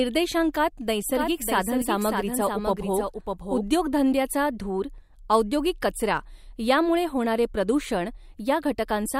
निर्देशांकात नैसर्गिक साधन सामग्रीचा उपभोग उद्योगधंद्याचा धूर औद्योगिक कचरा यामुळे होणारे प्रदूषण या घटकांचा